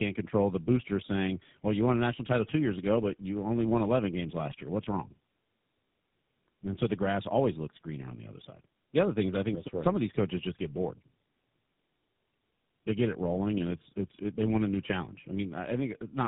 can't control the boosters saying, "Well, you won a national title 2 years ago, but you only won 11 games last year. What's wrong?" And so the grass always looks greener on the other side. The other thing is, I think s- right. some of these coaches just get bored. They get it rolling, and it's it's it, they want a new challenge. I mean, I think uh, not